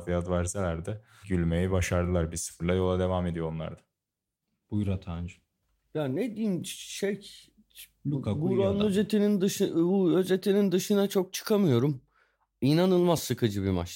zafiyat verseler de gülmeyi başardılar. Bir sıfırla yola devam ediyor onlar da. Buyur Atancı. Ya ne diyeyim şey Lukaku Buran özetinin dışı bu özetinin dışına çok çıkamıyorum. İnanılmaz sıkıcı bir maçtı.